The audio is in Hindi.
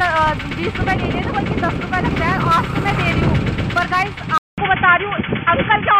के बीस रुपये ले लिए थे बल्कि दस रुपये तक बता रही हूँ अंकल के